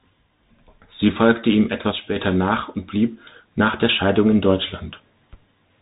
Sie folgte ihm etwas später nach und blieb nach der Scheidung in Deutschland.